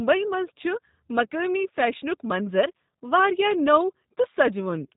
ممبیی منٛز چھ مقٲمی فیشنک منظر واریاہ نوو تہٕ سجوُن۔